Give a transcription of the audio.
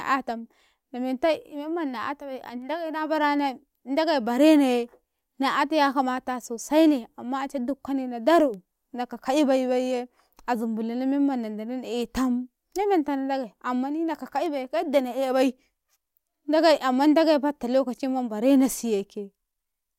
na'yatan na mentau memman na 'yatabai an ndagai na barana ndagai baren aye na 'yata yakama sosaine amma ance dukkane na daro naka ka'ibai bayye azumbunna memman nandala na aetam se menta nandagai ammani naka ka'ibai yadda na aebai ndagai, amman ndagai fatta lokaciman barenasiye ke.